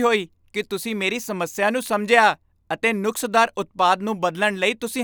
ਹੋਈ ਕਿ ਤੁਸੀਂ ਮੇਰੀ ਸਮੱਸਿਆ ਨੂੰ ਸਮਝਿਆ ਅਤੇ ਨੁਕਸਦਾਰ ਉਤਪਾਦ ਨੂੰ ਬਦਲਣ ਲਈ ਤੁਸੀਂ